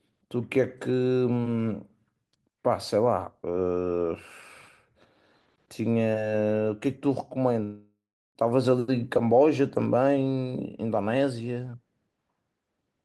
Tu que é que, hum, pá, sei lá, eh, tinha, o que é que tu recomendas? Talvez ali Camboja também, Indonésia.